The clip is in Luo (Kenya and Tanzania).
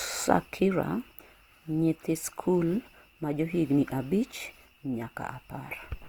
satkhira; nyithi sikul majohigni abich nyaka apar;